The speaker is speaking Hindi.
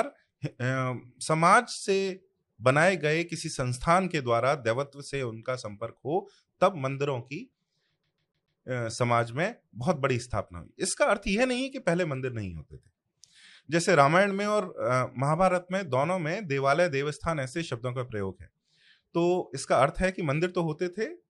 समाज से बनाए गए किसी संस्थान के द्वारा दैवत्व से उनका संपर्क हो तब मंदिरों की समाज में बहुत बड़ी स्थापना हुई इसका अर्थ यह नहीं है कि पहले मंदिर नहीं होते थे जैसे रामायण में और महाभारत में दोनों में देवालय देवस्थान ऐसे शब्दों का प्रयोग है तो इसका अर्थ है कि मंदिर तो होते थे